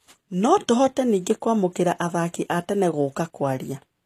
No tũhote ningĩ kũamũkĩra athki a tene gũka kũaria.